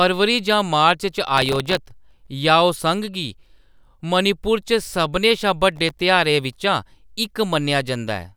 February जां मार्च च आयोजत, याओसंग गी मणिपुर च सभनें शा बड्डे तेहारें बिच्चा इक मन्नेआ जंदा ऐ।